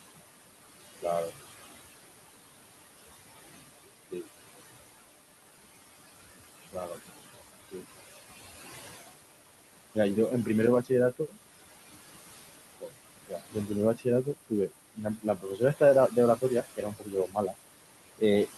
claro, sí, es una locura. Sí, sí, sí. Mira, yo en primero de bachillerato, joder, mira, yo en primero de bachillerato tuve una- la profesora esta de, la- de oratoria, que era un poquillo mala, Eh,